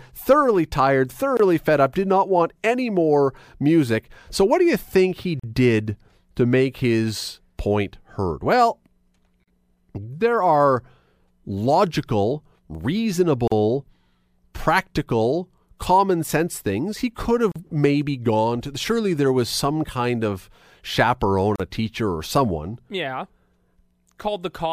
thoroughly tired, thoroughly fed up, did not want any more music. So, what do you think he did to make his point heard? Well, there are logical, reasonable, practical, common sense things. He could have maybe gone to, surely there was some kind of chaperone, a teacher or someone. Yeah. Called the